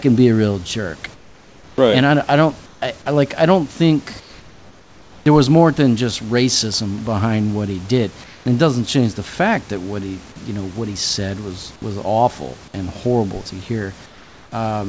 can be a real jerk right and i, I don't I, I like i don't think there was more than just racism behind what he did. And it doesn't change the fact that what he, you know, what he said was was awful and horrible to hear. Um,